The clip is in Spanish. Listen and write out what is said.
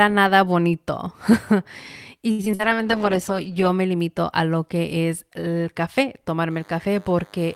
nada bonito. y sinceramente por eso yo me limito a lo que es el café, tomarme el café, porque